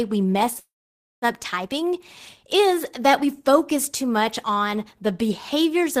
we mess up typing is that we focus too much on the behaviors